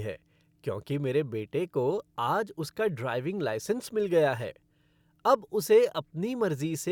है क्योंकि मेरे बेटे को आज उसका ड्राइविंग लाइसेंस मिल गया है। अब उसे अपनी मर्जी से